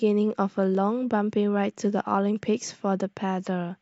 beginning of A long bumpy ride to the Olympics for the paddlers